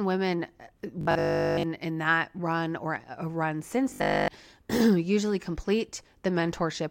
women whether it's been in that run or a run since then usually complete the mentorship